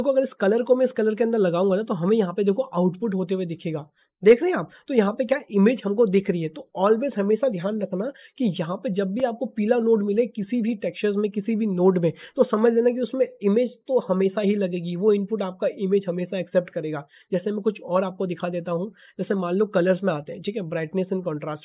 देखो अगर इस कलर को मैं इस कलर के अंदर लगाऊंगा ना तो हमें यहाँ पे देखो आउटपुट होते हुए दिखेगा देख रहे हैं आप तो यहाँ पे क्या इमेज हमको दिख रही है तो ऑलवेज हमेशा ध्यान रखना कि यहाँ पे जब भी आपको पीला नोड मिले किसी भी टेक्सचर्स में किसी भी नोड में तो समझ लेना कि उसमें इमेज तो हमेशा ही लगेगी वो इनपुट आपका इमेज हमेशा एक्सेप्ट करेगा जैसे मैं कुछ और आपको दिखा देता हूँ जैसे मान लो कलर्स में आते हैं ठीक है ब्राइटनेस एंड कॉन्ट्रास्ट